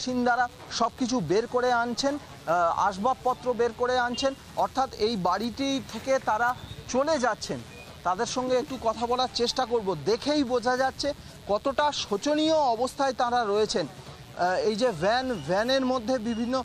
বাসিন্দারা সব কিছু বের করে আনছেন আসবাবপত্র বের করে আনছেন অর্থাৎ এই বাড়িটি থেকে তারা চলে যাচ্ছেন তাদের সঙ্গে একটু কথা বলার চেষ্টা করব দেখেই বোঝা যাচ্ছে কতটা শোচনীয় অবস্থায় তারা রয়েছেন এই যে ভ্যান ভ্যানের মধ্যে বিভিন্ন